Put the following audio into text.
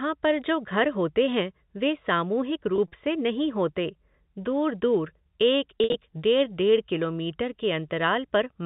पर जो घर होते हैं वे सामूहिक रूप से नहीं होते, दूर दूर एक एक डेढ़ डेढ़ किलोमीटर के अंतराल पर